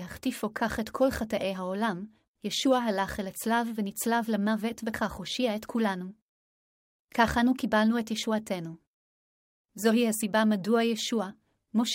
ובהחטיפו כך את כל חטאי העולם, ישוע הלך אל הצלב ונצלב למוות וכך הושיע את כולנו. כך אנו קיבלנו את ישועתנו. זוהי הסיבה מדוע ישוע, משה